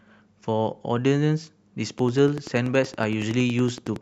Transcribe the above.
for ordnance disposal sandbags are usually used to